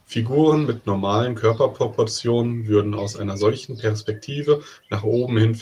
Figuren mit normalen Körperproportionen würden aus einer solchen Perspektive nach oben hin